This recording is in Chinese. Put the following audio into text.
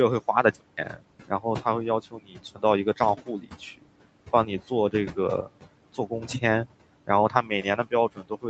会花的钱，然后他会要求你存到一个账户里去，帮你做这个做工签，然后他每年的标准都会